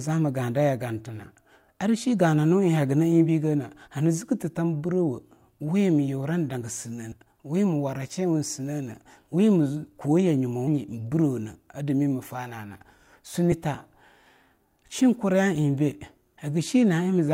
zaa mii gaada yaa gantinna arshe gananu eing hagina eing be gaane hani zikki thitam bireweh wii mii yurang danga sinneaei mii warra sheanwei sinneai wii mii kuwaang yaa nyunnanye birraune a ami mii fira na naa sunnita shean kuryetibe hagi sheaner eing mii zaa